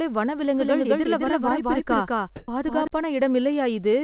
வனவிலங்குகள் எதிர்ல‌ வர வாய்ப்பிருக்கா? பாதுகாப்பான இடம் இல்லையா இது?